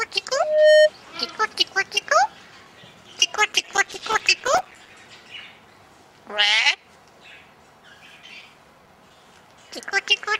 tickle. Tickle, tickle, tickle. Tickle, tickle, tickle, tickle. Red. Tickle, tickle,